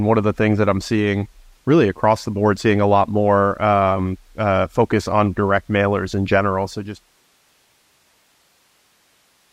one of the things that i'm seeing really across the board seeing a lot more um, uh, focus on direct mailers in general. So just in anything, you know, getting something physical these days, I